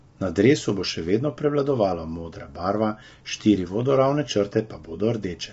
Na dresu bo še vedno prevladovala modra barva, štiri vodoravne črte pa bodo rdeče.